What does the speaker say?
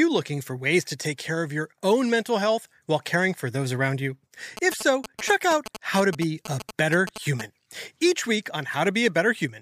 looking for ways to take care of your own mental health while caring for those around you? If so, check out How to Be a Better Human. Each week on How to Be a Better Human,